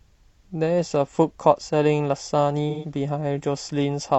there is a food court selling Lasagne behind Joseline's